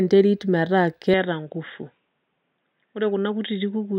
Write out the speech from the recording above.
enterit metaa keeta ngufu. Ore kuna kutiti kukuuni